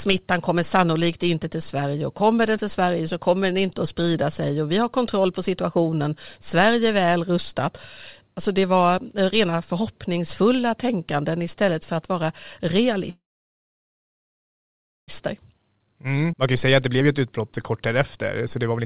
smittan kommer sannolikt inte till Sverige och kommer den till Sverige så kommer den inte att sprida sig och vi har kontroll på situationen. Sverige är väl rustat. Alltså det var eh, rena förhoppningsfulla tänkanden istället för att vara realister. Mm. Man kan ju säga att det blev ju ett utbrott kort därefter, så det var väl